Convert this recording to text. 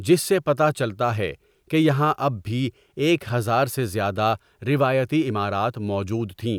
جس سے پتا چلتا ہے کہ یہاں اب بھی ایک ہزار سے زیادہ روایتی عمارات موجود تھیں